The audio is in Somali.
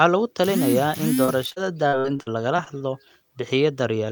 lagu talinayaa in doorashada daawaynta lagala hadlo bixiye daryeel